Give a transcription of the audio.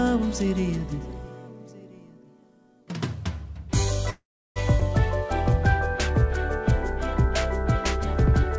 சிறியது